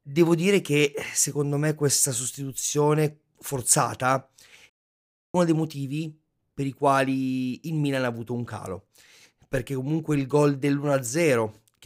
devo dire che secondo me questa sostituzione forzata uno dei motivi per i quali il Milan ha avuto un calo perché comunque il gol dell'1-0,